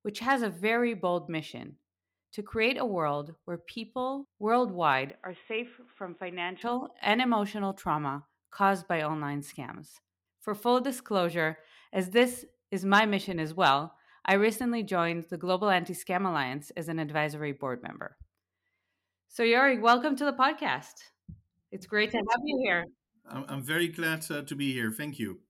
which has a very bold mission to create a world where people worldwide are safe from financial and emotional trauma caused by online scams. For full disclosure, as this is my mission as well, I recently joined the Global Anti Scam Alliance as an advisory board member. So, Jorij, welcome to the podcast. It's great to have you here. I'm very glad uh, to be here. Thank you.